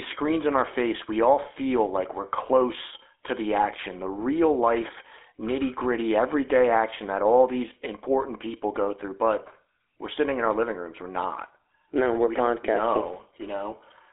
screens in our face, we all feel like we're close to the action, the real life, nitty gritty, everyday action that all these important people go through. But we're sitting in our living rooms. We're not. No, like, we're we podcasting. Know, you know?